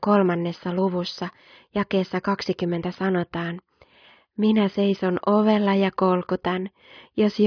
kolmannessa luvussa jakeessa 20 sanotaan Minä seison ovella ja kolkutan. Jos